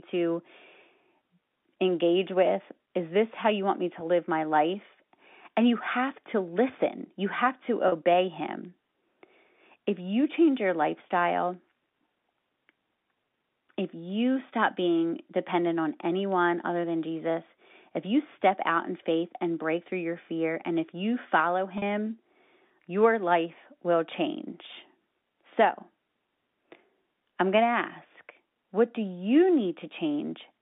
to engage with? Is this how you want me to live my life? And you have to listen, you have to obey him. If you change your lifestyle, if you stop being dependent on anyone other than Jesus, if you step out in faith and break through your fear, and if you follow him, your life will change. So, I'm going to ask, what do you need to change